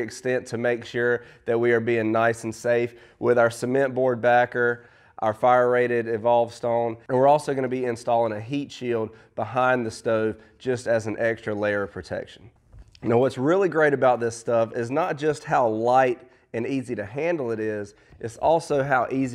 extent to make sure that we are being nice and safe with our cement board backer, our fire rated Evolve stone. And we're also gonna be installing a heat shield behind the stove just as an extra layer of protection. Now what's really great about this stuff is not just how light and easy to handle it is, it's also how easy